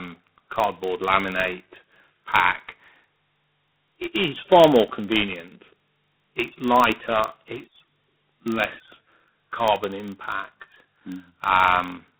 cardboard laminate pack is far more convenient. It's lighter. It's less carbon impact. Mm. Um,